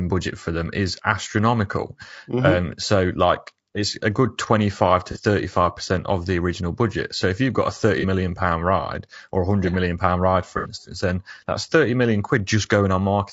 budget for them is astronomical. Mm-hmm. Um, so like it's a good 25 to 35% of the original budget. So if you've got a 30 million pound ride or a 100 million pound ride, for instance, then that's 30 million quid just going on marketing.